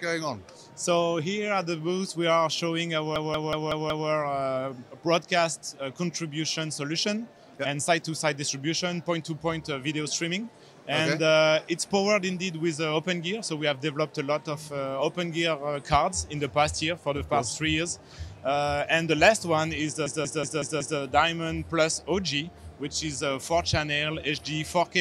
going on? So here at the booth we are showing our uh, broadcast uh, contribution solution yep. and side-to-side distribution, point-to-point -point, uh, video streaming. And okay. uh, it's powered indeed with uh, OpenGear. So we have developed a lot of uh, OpenGear uh, cards in the past year, for the past three years. Uh, and the last one is the Diamond Plus OG, which is uh, a four channel HD 4K